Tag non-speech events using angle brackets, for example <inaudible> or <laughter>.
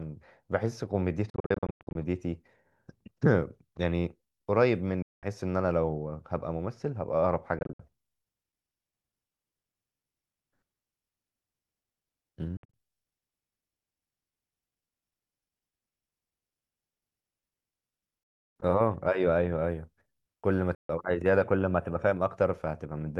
عشان بحس كوميديته قريبه من كوميديتي <laughs> يعني قريب مني بحس ان انا لو هبقى ممثل هبقى اقرب حاجه لده مم. اه ايوه ايوه ايوه كل ما تبقى واعي زياده كل ما هتبقى فاهم اكتر فهتبقى متضايق